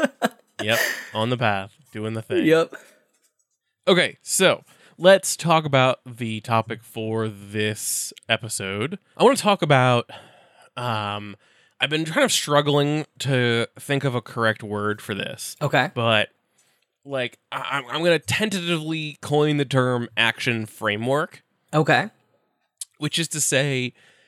yep. On the path, doing the thing. Yep. Okay, so let's talk about the topic for this episode. I want to talk about um I've been kind of struggling to think of a correct word for this. Okay. But like I- am going to tentatively coin the term action framework. Okay. Which is to say